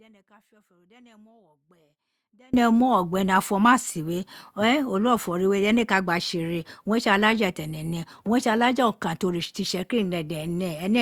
dene muogho gbe afomasim we ẹ olu of warri we, ene ee ka gba gba tsere owun re tse alaja tene ne, owun re tse alaja okan ti itsekiri oritse ti itsekiri de ne ene,